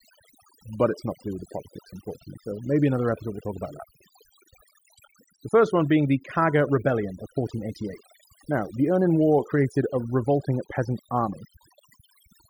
but it's not to do with the politics, unfortunately. So maybe another episode we'll talk about that. The first one being the Kaga Rebellion of 1488. Now, the Onin War created a revolting peasant army